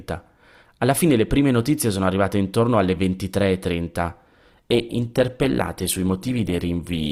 Alla fine le prime notizie sono arrivate intorno alle 23.30 e interpellate sui motivi dei rinvii,